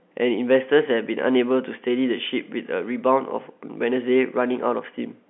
and investors have been unable to steady the ship with a rebound of Wednesday running out of steam